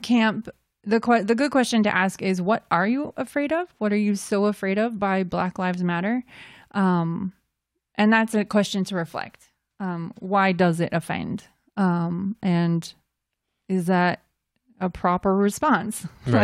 camp, the que- the good question to ask is, what are you afraid of? What are you so afraid of by Black Lives Matter? Um, and that's a question to reflect. Um, why does it offend? Um, and is that a proper response? Right.